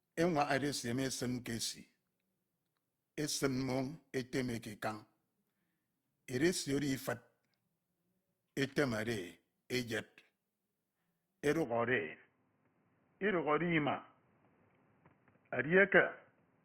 anwanha edesi emi esin ke esii esin mmoñ etem e ke ikan, edesi oro ifud etemedee eyed, edukhode e, idukho de e ima, edieke